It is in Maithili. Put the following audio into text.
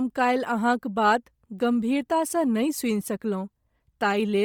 काल्हि अहाँक बात गम्भीरतासँ नहि सुनि सकलहुँ ताहिलेल